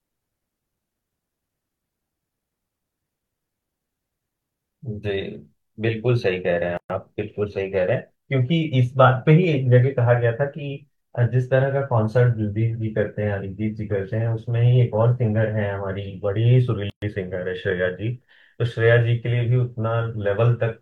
जी बिल्कुल सही कह रहे हैं आप बिल्कुल सही कह रहे हैं क्योंकि इस बात पे ही एक जगह कहा गया था कि जिस तरह का कॉन्सर्ट दिलजीत जी करते हैं अरिजीत जी करते हैं उसमें ही एक और सिंगर है हमारी बड़ी ही सुरीली सिंगर है श्रेया जी तो श्रेया जी के लिए भी उतना लेवल तक